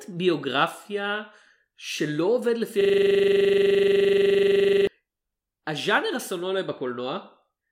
ביוגרפיה שלא עובד לפי הז'אנר הסונולה בקולנוע